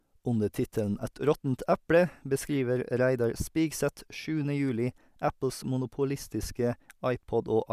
Under tittelen «Et råttent eple» beskriver Reidar Spigseth 7. juli Apples monopolistiske iPod- og